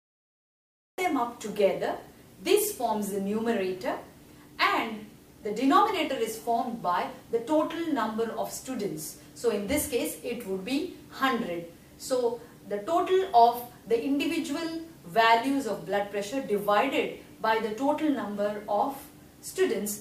them up together this forms the numerator and the denominator is formed by the total number of students. So in this case it would be 100. So the total of the individual values of blood pressure divided by the total number of students